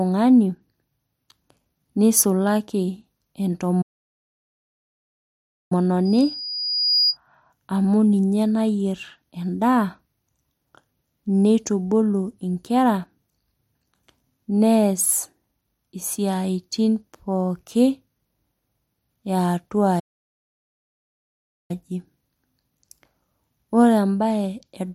oltung'anii , neisulaki entomononi amu ninye nayier endaa, neitubulu inkera neas isiaitin pookin e atuaji. Ore embaye e